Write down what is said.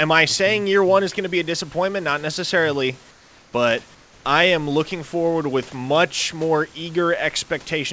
am I saying year one is going to be a disappointment? Not necessarily, but I am looking forward with much more eager expectation